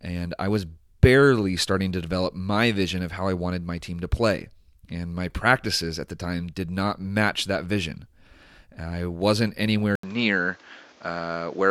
And I was barely starting to develop my vision of how I wanted my team to play. And my practices at the time did not match that vision. I wasn't anywhere near uh, where